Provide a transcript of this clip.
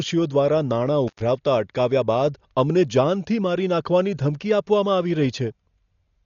પડોશીઓ દ્વારા નાણાં ઉઘરાવતા અટકાવ્યા બાદ અમને જાનથી મારી નાખવાની ધમકી આપવામાં આવી રહી છે